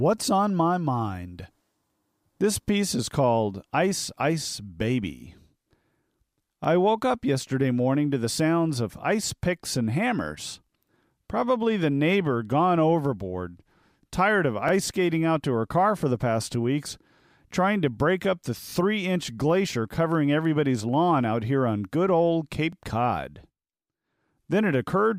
What's on My Mind. This piece is called Ice Ice Baby. I woke up yesterday morning to the sounds of ice picks and hammers. Probably the neighbor gone overboard, tired of ice skating out to her car for the past two weeks, trying to break up the three inch glacier covering everybody's lawn out here on good old Cape Cod. Then it occurred